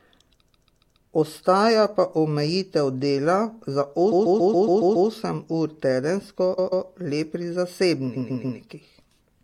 Ostaja pa omejitev dela za osem ur tedensko le pri zasebnikih.